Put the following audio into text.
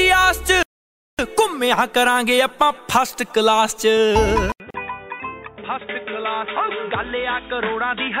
ਦੀ ਆਸ 'ਚ ਘੁੰਮਿਆ ਕਰਾਂਗੇ ਆਪਾਂ ਫਸਟ ਕਲਾਸ 'ਚ ਫਸਟ ਕਲਾਸ ਓ ਗੱਲ ਆ ਕਰੋੜਾਂ ਦੀ ਹਜ਼ਾਰਾਂ ਦੀ